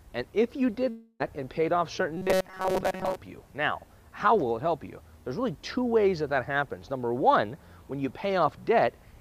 and if you did and paid off certain debt, how will that help you? Now, how will it help you? There's really two ways that that happens. Number one, when you pay off debt,